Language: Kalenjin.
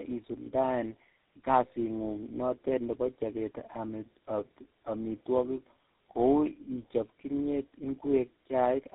isuldaen kasingung notet nebo chobet ab amitwakik kou ichob imiet, ingwek, chaik